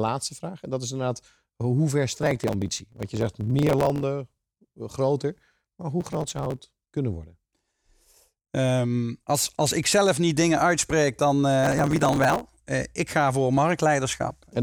laatste vraag. En dat is inderdaad, hoe ver strijkt die ambitie? Want je zegt meer landen, eh, groter. Maar hoe groot zou het kunnen worden? Ehm, als, als ik zelf niet dingen uitspreek, dan eh, ja, wie dan wel? ik ga voor marktleiderschap. En,